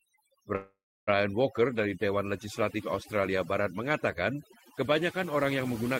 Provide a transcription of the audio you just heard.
Brian Walker dari Dewan Legislatif Australia Barat mengatakan, kebanyakan orang yang menggunakan